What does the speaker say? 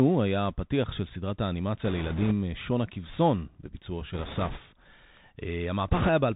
היה הפתיח של סדרת האנימציה לילדים שון הכבשון בביצוע של אסף. המהפך היה